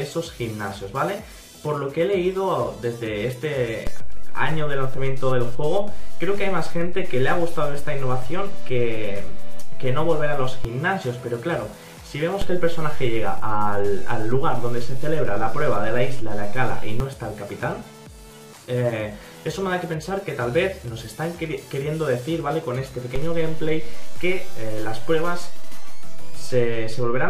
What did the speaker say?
esos gimnasios, ¿vale? Por lo que he leído desde este año de lanzamiento del juego, creo que hay más gente que le ha gustado esta innovación que que no volver a los gimnasios, pero claro, si vemos que el personaje llega al, lugar donde se celebra la prueba de la isla de Akala y no está el capitán, eh, eso me da que pensar que tal vez nos están queriendo decir, ¿vale? Con este pequeño gameplay, que eh, las pruebas se, volverán